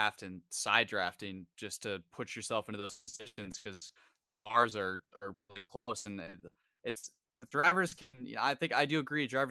and side drafting just to put yourself into those positions because cars are are really close and it, eh, it's the drivers can i think i do agree drivers